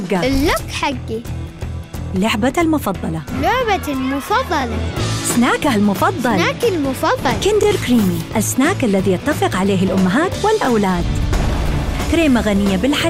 حقه اللوك حقي لعبته المفضلة لعبتي المفضلة سناكه المفضل سناكي المفضل كندر كريمي السناك الذي يتفق عليه الأمهات والأولاد كريمة غنية بالحليب